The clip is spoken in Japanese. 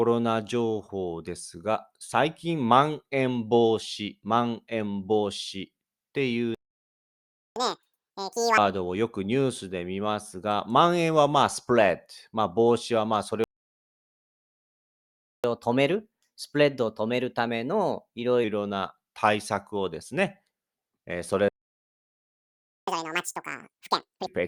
ロナ情報ですが、最近まん延防止、まん延防止っていうね、えー、キーワードをよくニュースで見ますが、まん延はまあスプレッド、まあ防止はまあそれを止める、スプレッドを止めるためのいろいろな対策をですね、えー、それぞれの町とか、府県、プリフェ